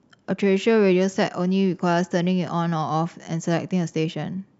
a traditional radio set only requires turning it on or off and selecting a station